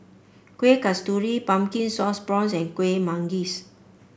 Kueh Kasturi Pumpkin Sauce Prawns and Kuih Manggis